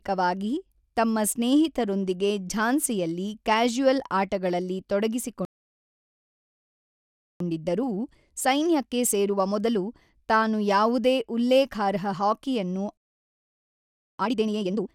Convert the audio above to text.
ತಮ್ಮ ಸ್ನೇಹಿತರೊಂದಿಗೆ ಝಾನ್ಸಿಯಲ್ಲಿ ಕ್ಯಾಶುಯಲ್ ಆಟಗಳಲ್ಲಿ ತೊಡಗಿಸಿಕೊಂಡಿದ್ದರೂ, ಸೈನ್ಯಕ್ಕೆ ಸೇರುವ ಮೊದಲು ತಾನು ಯಾವುದೇ ಉಲ್ಲೇಖಾರ್ಹ ಹಾಕಿಯನ್ನು ಆಡಿದ್ದೇನೆಯೇ ಎಂದು